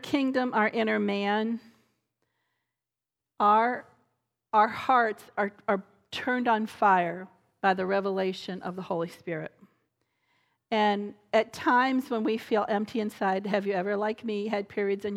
kingdom, our inner man. Our, our hearts are, are turned on fire by the revelation of the Holy Spirit. And at times when we feel empty inside, have you ever, like me, had periods in